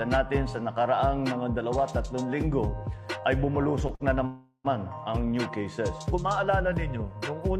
natin sa nakaraang mga dalawa tatlong linggo ay bumulusok na naman ang new cases. Kumaalala maalala ninyo, nung una